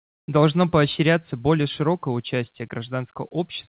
Должно поощряться более широкое участие гражданского общества